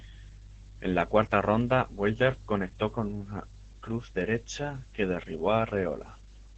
En la cuarta ronda, Wilder conectó con una cruz derecha que derribó a Arreola.